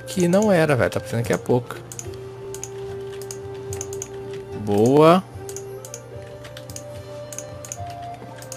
que não era, velho. Tá parecendo que é pouco. Boa.